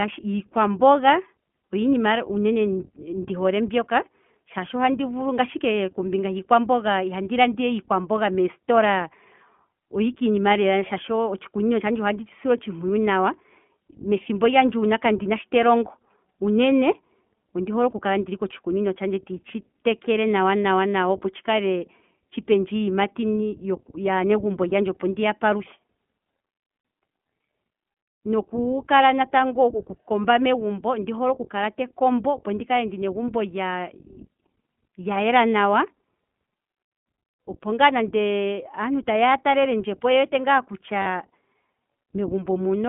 ngaashi iikwamboga, oyo iinima uunene ndi hole mbyoka, shaashi ngashi kombinga hiikwamboga ihandi landa iikwamboga meesitola, oyo ike iinima lela shaashi tshikunino tshandje ohandi tshi sile otshimpuyu nawa, methimbo ndoka kandina sho telongo, ondi hole okukala kotshikunino tshandje tandi tshi tekele nawa nawa nawa nawa lela opo tshi pendje iiyimati yaanegumbo yandje opo ndiya paluthe, noku komba natango, ondi hole oku kala tandi kombo megumbo opo ndi kale ndina egumbo lya yela nawa, opo ngaa nande aantu tayeya ya talelendjepo oye wete ngaa kutya megumbo